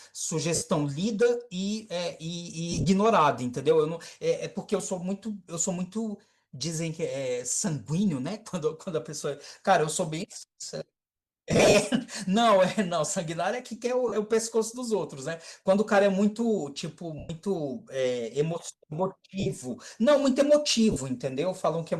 sugestão lida e, é, e, e ignorada, entendeu? Eu não, é, é porque eu sou muito, eu sou muito, dizem que é sanguíneo, né? Quando, quando a pessoa. Cara, eu sou bem. É, não, é, não, sanguinário é que quer o, é o pescoço dos outros, né? Quando o cara é muito, tipo, muito é, emo- emotivo. Não, muito emotivo, entendeu? Falam que é